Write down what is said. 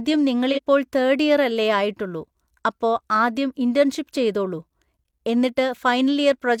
ആദ്യം നിങ്ങളിപ്പോൾ third year അല്ലേ ആയിട്ടുള്ളൂ അപ്പം ആദ്യം ഇന്റേൺഷിപ് ചെയ്തോളൂ എന്നിട്ട് ഫൈനൽ ഇയർ